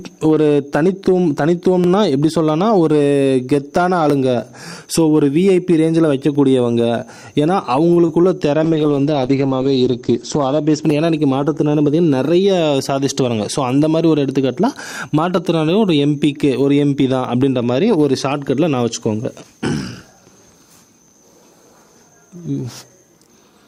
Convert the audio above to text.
ஒரு தனித்துவம் தனித்துவம்னா எப்படி சொல்லலாம்னா ஒரு கெத்தான ஆளுங்க ஸோ ஒரு விஐபி ரேஞ்சில் வைக்கக்கூடியவங்க ஏன்னா அவங்களுக்குள்ள திறமைகள் வந்து அதிகமாகவே இருக்குது ஸோ அதை பேஸ் பண்ணி ஏன்னா இன்றைக்கி மாற்றுத்திறனாலும் பார்த்திங்கன்னா நிறைய சாதிச்சுட்டு வராங்க ஸோ அந்த மாதிரி ஒரு எடுத்துக்காட்டில் மாற்றுத்திறனாலும் ஒரு எம்பிக்கு ஒரு எம்பி தான் அப்படின்ற மாதிரி ஒரு ஷார்ட்கட்டில் நான் வச்சுக்கோங்க